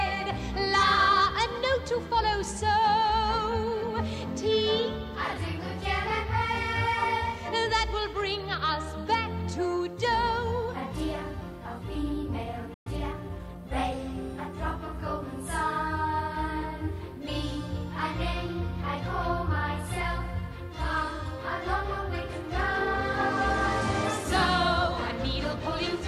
us back to dough. A deer, a female deer, Rain, a drop of golden sun. Me, a name, I call myself. Tom, ah, a long way to can run. Sew, a needle pulling